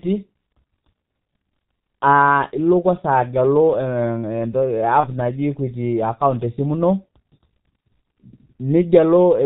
Ilo kwansa agelu aap naji equiti akaunt tesimu ino, nigelu